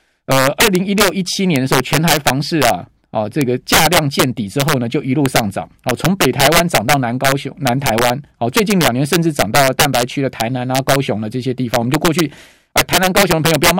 呃，二零一六一七年的时候，全台房市啊，哦，这个价量见底之后呢，就一路上涨，哦，从北台湾涨到南高雄、南台湾，哦，最近两年甚至涨到了蛋白区的台南啊、高雄的这些地方，我们就过去。啊，台南高雄的朋友不要